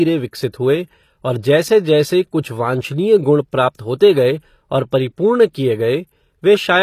धीरे विकसित हुए और जैसे जैसे कुछ वांछनीय गुण प्राप्त होते गए और परिपूर्ण किए गए वे शायद